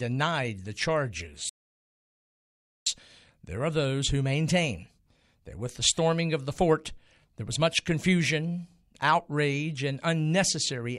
denied the charges. there are those who maintain that with the storming of the fort, there was much confusion outrage, and unnecessary